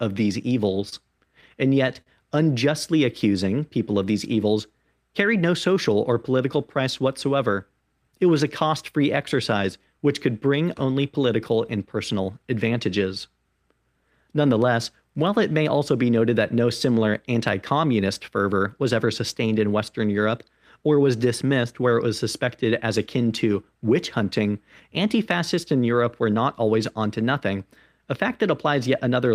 of these evils. And yet, unjustly accusing people of these evils carried no social or political price whatsoever. It was a cost free exercise which could bring only political and personal advantages. Nonetheless, while it may also be noted that no similar anti communist fervor was ever sustained in Western Europe, or was dismissed where it was suspected as akin to witch hunting, anti fascists in Europe were not always onto nothing, a fact that applies yet another